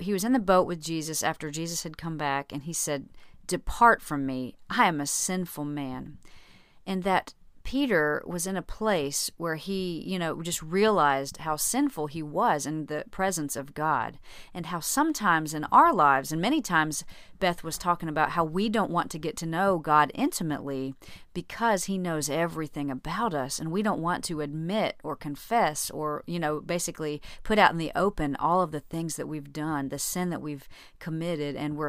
he was in the boat with Jesus after Jesus had come back, and he said, Depart from me, I am a sinful man. And that Peter was in a place where he, you know, just realized how sinful he was in the presence of God, and how sometimes in our lives, and many times Beth was talking about how we don't want to get to know God intimately because he knows everything about us, and we don't want to admit or confess or, you know, basically put out in the open all of the things that we've done, the sin that we've committed, and we're